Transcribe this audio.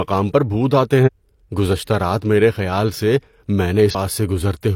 مقام پر بھوت آتے گزشتہ رات میرے خیال سے میں نے اس پاس سے گزرتے